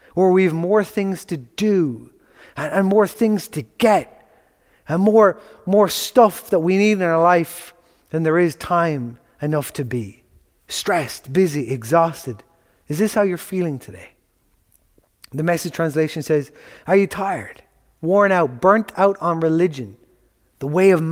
where we have more things to do and, and more things to get and more, more stuff that we need in our life than there is time enough to be. Stressed, busy, exhausted. Is this how you're feeling today? The message translation says, Are you tired? worn out, burnt out on religion, the way of